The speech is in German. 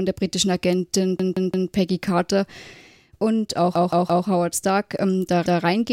der britischen Agentin Peggy Carter und auch Howard Stark ähm, da reingeht